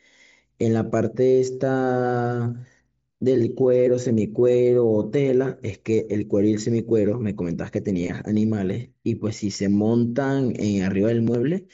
en la parte esta del cuero, semicuero o tela, es que el cuero y el semicuero, me comentabas que tenías animales, y pues si se montan en arriba del mueble,